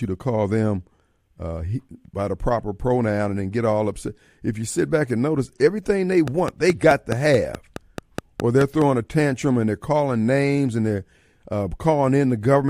you to call them uh, by the proper pronoun and then get all upset. If you sit back and notice, everything they want, they got to have. Or they're throwing a tantrum and they're calling names and they're uh, calling in the government